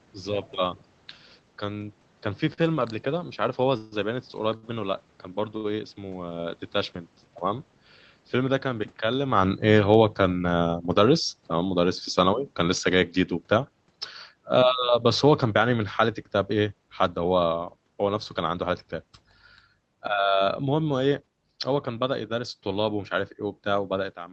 بالظبط اه كان كان في فيلم قبل كده مش عارف هو ذا بيانست قريب منه ولا لا كان برضو ايه اسمه ديتاشمنت تمام الفيلم ده كان بيتكلم عن ايه هو كان آه، مدرس تمام مدرس في ثانوي كان لسه جاي جديد وبتاع آه، بس هو كان بيعاني من حالة اكتئاب ايه حد هو هو نفسه كان عنده حالة اكتئاب آه، المهم ايه هو كان بدأ يدرس الطلاب ومش عارف ايه وبتاع وبدأ يتعامل